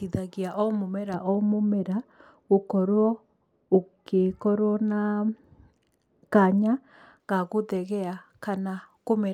ũhotithagia o mũmera o mũmera gũkorwo ũkĩkorwo na kanya ga gũthegea kana kũmera